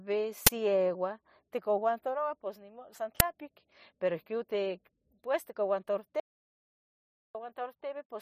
sieuah, ticaguantarua pos nimodo, san tlapic pero iuhco, tec pues ticaguantarohtibeh ticaguantarutibe pos